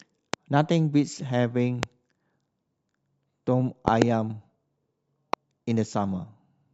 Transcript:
nothing beats having ayam in the summer